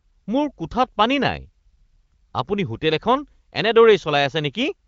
মোৰ কোঠাত পানী নাই! আপুনি হোটেল এখন এনেদৰেই চলাই আছে নেকি?